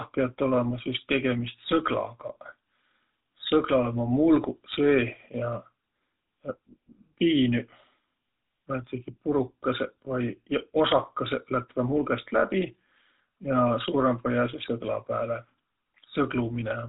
piät olõma sis tegemist sõglagaq. Sõglal ummaq mulguq seeh ja piinüq määntsegiq purukõsõq vai osakõsõq lätväq mulgõst läbi ja suurõmbaq jääseq sõgla pääle. Sõgluminõ